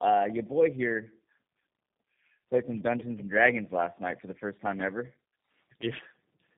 Uh, your boy here played some Dungeons and Dragons last night for the first time ever. Yeah.